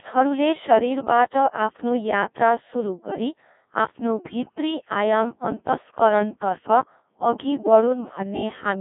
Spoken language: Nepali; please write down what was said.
मानिसहरूले शरीरबाट आफ्नो यात्रा सुरु गरी आफ्नो भित्री आयाम अन्तस्करणतर्फ अघि बढून् भन्ने हामी